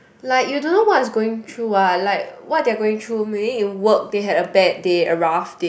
like you don't know what is going through what like what their going through maybe in work they had a bad day a rough